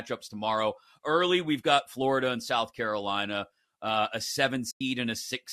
matchups tomorrow. Early, we've got Florida and South Carolina, uh, a seven seed and a six